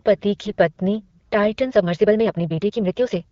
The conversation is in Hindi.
करोड़पति की पत्नी टाइटन सबमर्सिबल में अपने बेटे की मृत्यु से